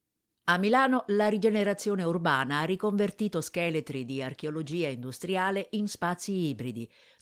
A Milano la rigenerazione urbana ha riconvertito scheletri di archeologia industriale in spazi ibridi,